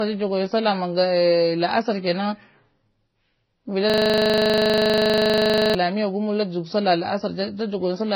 ja juguyan salah la'asar kenan vitan islamiya gumayang da jug sallah la'asar janwarnga sallah